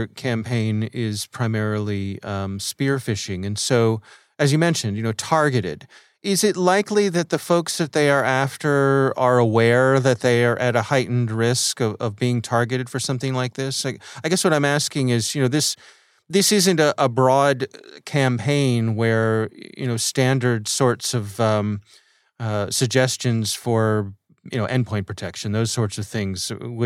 campaign is primarily um, and so as you mentioned, you know, targeted. Is it likely that the folks that they are after are aware that they are at a heightened risk of, of being targeted for something like this? I, I guess what I'm asking is, you know, this this isn't a, a broad campaign where you know standard sorts of um, uh, suggestions for you know endpoint protection, those sorts of things would